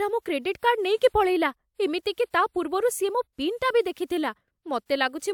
ମୋ credit card ନେଇକି ପଳେଇଲା । ଏମିତିକି ତା'ପୂର୍ବରୁ ସିଏ ମୋ ପିନ୍‌ଟା ବି ଦେଖିଥିଲା । ମତେ ଲାଗୁଛି,